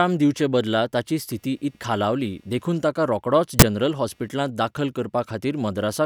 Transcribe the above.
आराम दिवचे बदला ताची स्थिती इतली खालावली देखून ताका रोखडोच जनरल हॉस्पिटलांत दाखल करपा खातीर मद्रासाक